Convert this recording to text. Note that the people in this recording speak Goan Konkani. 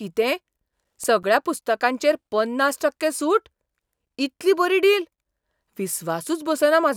कितें? सगळ्या पुस्तकांचेर पन्नास टक्के सूट?, इतली बरी डील? विस्वासूच बसना म्हाजो!